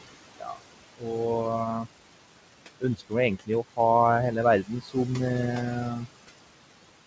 Ja, og ønsker jo egentlig å ha hele verden som